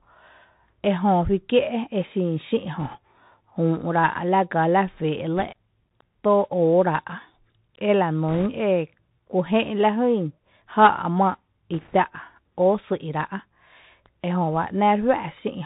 ejö juí kié’ exin xï’ jö, úu’ rá’ la gá’n la fɇɇ’ lɇ tóo óorá’ eku jé’n lajyn jáa’ m’aa’ i tⱥⱥ’ óosý’rá’, ejöba nⱥⱥ re juⱥ’ xï’